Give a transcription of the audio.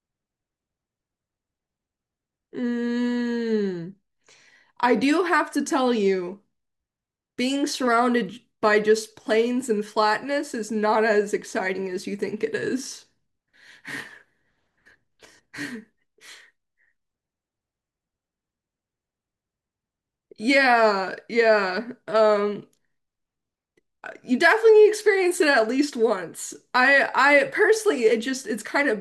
Mm. I do have to tell you, being surrounded by just plains and flatness is not as exciting as you think it is. Yeah, yeah. Um, you definitely experience it at least once. I, I personally, it just it's kind of